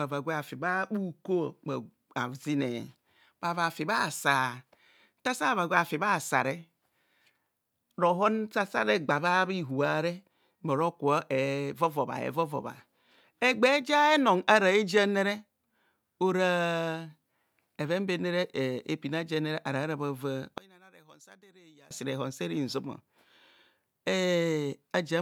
bhava gwa bha fi bha uko bhagwa bhazine bhava fi bha kwa rohon sa sahara bhagba bha ihua re mmore kubho evovobha evovobha egbe ja henon ara hejiane ora epina jene arara bha va oyinayina rehon sado ere yar asi rehonse rinzumo bhajian